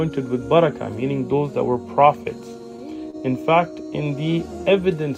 anointed with barakah, meaning those that were prophets. In fact, in the evidence